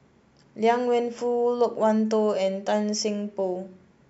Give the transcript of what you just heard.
Liang Wenfu Loke Wan Tho and Tan Seng Poh